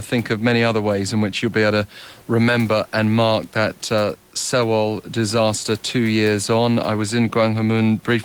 to think of many other ways in which you'll be able to remember and mark that uh, Sewol disaster two years on. I was in Gwanghwamun briefly